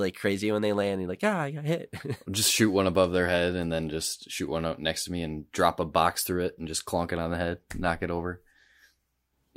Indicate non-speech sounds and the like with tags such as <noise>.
like crazy when they land. And you're like, ah, I got hit. <laughs> just shoot one above their head and then just shoot one out next to me and drop a box through it and just clonk it on the head, knock it over.